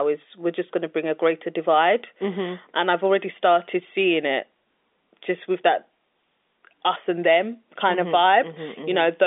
is we're just going to bring a greater divide. Mm-hmm. And I've already started seeing it just with that us and them kind mm-hmm. of vibe. Mm-hmm. You know, mm-hmm.